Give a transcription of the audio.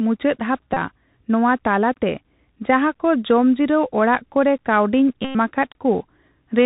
ᱢᱩᱪᱟᱹᱫ ᱦᱟᱯᱛᱟ ᱱᱚᱣᱟ ᱛᱟᱞᱟᱛᱮ ᱡᱟᱦᱟᱠᱚ ᱡᱚᱢᱡᱤᱨᱟᱹᱣ ᱚᱲᱟᱜ ᱠᱚᱨᱮ ᱠᱟ.ᱣᱰᱤᱧ ᱮᱢᱟᱠᱟᱫ ᱠᱩ